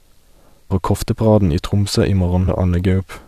for kofteparaden i Tromsø i morgen Anne Gaup.